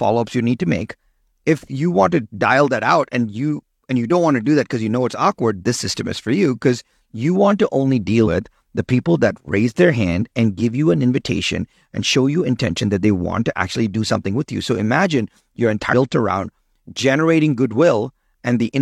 follow ups you need to make. If you want to dial that out and you, and you don't want to do that because you know it's awkward, this system is for you because you want to only deal with the people that raise their hand and give you an invitation and show you intention that they want to actually do something with you. So imagine your entire built around generating goodwill, and the